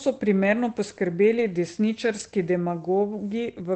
so primerno poskrbeli desničarski demagogi v